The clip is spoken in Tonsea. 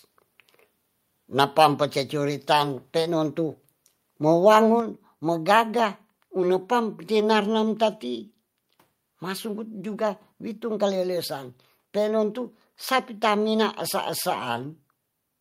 napam pa cecurita um penon tu mo wangon mo gaga u nopang pe tinarnem tati ma sugut juga witung kaleo leo sang penon tu sapi ta mina asa asa an